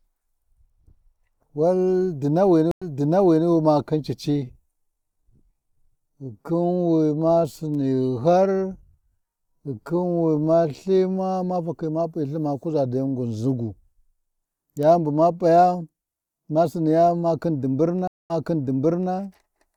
Wai dinawini bu ma khin cici, wi khin wi ma sini ɗihar, khin wi ma Lthina ma fakhi ma P’iLth ma Sina dai nginʒi gu, yanibuma p’aya ma sini Lthi ma khin dinburna